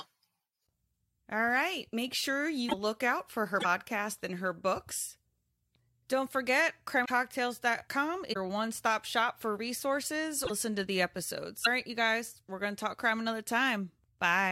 All right. Make sure you lookout for her podcast and her books. Don't forget, crimeovercocktails.com is your one stop shop for resources listen to the episodes. right, you guys, we're going to talk crime another time. Bye.